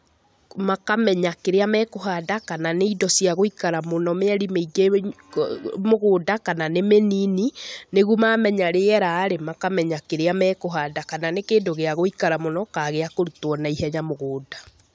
Makamenya kĩrĩa mekũhanda , kana nĩ indo cia gũikara mũno mĩeri mĩĩngĩ mũgũnda, kana nĩ mĩnini, nĩguo mamenya rĩera-rĩ, makamenya kĩrĩa mekũhanda. Kana nĩ kĩndũ gĩa gũikara mũno, ka gĩa kũrutwo naihenya mũgũnda.